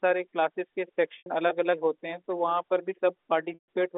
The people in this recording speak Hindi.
सारे क्लासेस के सेक्शन अलग अलग होते हैं तो वहाँ पर भी सब पार्टिसिपेट